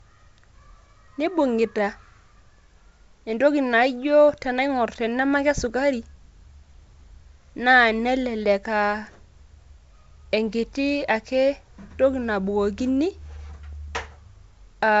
nibung'ita sukari naa nelelek aa enkiti ake toki nabukokini